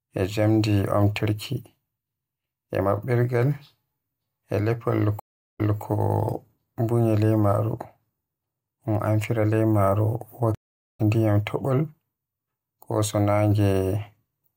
e jamdi omtuki, e mabbirgal e lefol ko bunye laumaaru. un amfira laymaaru wakkati ndiyam tofol ko so nange